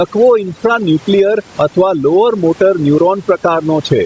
લકવો infranuclear અથવા lower motor neuron પ્રકારનો છે.